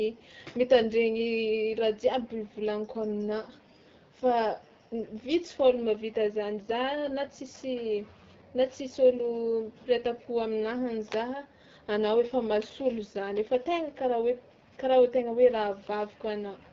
mitandregny raha jiaby volaniko aminà fa n- vitsy fao ny mahavita zany za na tsisy na tsisy ôlo mpiray tampo aminaha za anao efa mahasolo zany efa tegna karaha hoe karaha hoe tegna hoe rahavaviko anà.